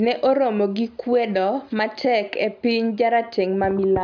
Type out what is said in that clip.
ne oromo gi kwedo matek e piny jarateng' ma milambo